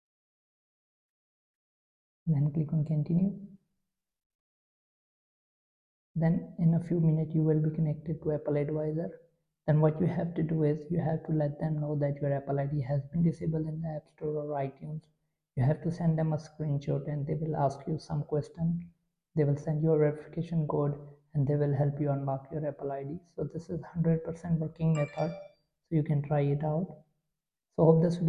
then click on continue then in a few minutes you will be connected to apple advisor then what you have to do is you have to let them know that your apple id has been disabled in the app store or itunes you have to send them a screenshot and they will ask you some question they will send you a verification code and they will help you unlock your apple id so this is 100% working method so you can try it out so hope this